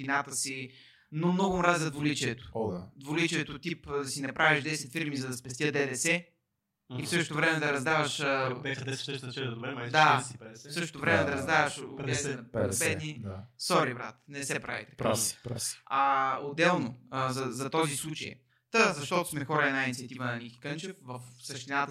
си, но много мразя дволичието. О, да. Дволичието тип да си направиш 10 фирми, за да спестя ДДС. Mm-hmm. И в същото време да раздаваш. Ако бяха 10, ще ще да добре, май да, 40, 50. В същото време да, да раздаваш 50, на, 50, на бедни. Да. Сори, брат, не се прави така. Прав си, прав си. А отделно, а, за, за този случай Та, защото сме хора една инициатива на Ники Кънчев. В същината